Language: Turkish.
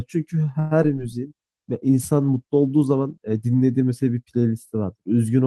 çünkü her müziğin ve insan mutlu olduğu zaman e, dinlediği mesela bir playlisti vardır. Üzgün